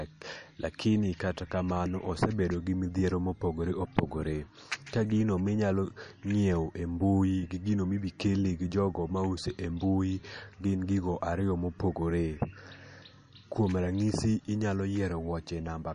lakini kata kamano, osebedo gi midhiero mopogore opogore. Ka gino ma inyalo nyiewo e mbui gi gino ma ibi kelni gi jogo mauso e mbui gin gigo ariyo mopogore. Kuom ranyisi inyalo yiero wuoche namba